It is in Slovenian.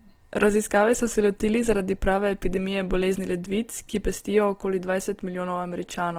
Raziskave so se lotili zaradi prave epidemije bolezni ledvic, ki pestijo okoli dvajset milijonov Američanov.